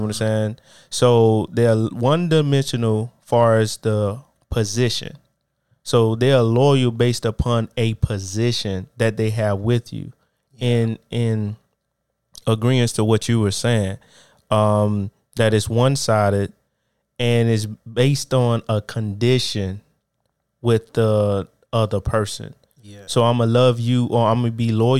what I'm saying? So they're one dimensional far as the position. So they are loyal based upon a position that they have with you. Yeah. In in agreement to what you were saying, um, that is one sided and is based on a condition with the other person. Yeah. So I'm gonna love you or I'm gonna be loyal